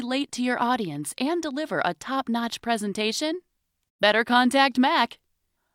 relate to your audience and deliver a top notch presentation? Better contact Mac.